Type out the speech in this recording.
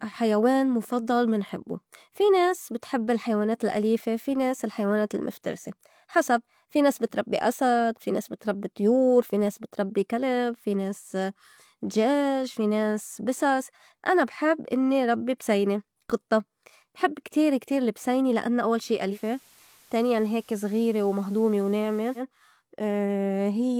حيوان مُفضّل منحبّو في ناس بتحب الحيوانات الأليفة، في ناس الحيوانات المفترسة حسب في ناس بتربّي أسد، في ناس بتربّي طيور، في ناس بتربّي كلب، في ناس دجاج، في ناس بِسس، أنا بحب إنّي ربّي بسيني قطّة بحب كتير- كتير البسينة لأنّا أوّل شي أليفة، تانياً هيك زغيرة ومهضومة وناعمة، هيّ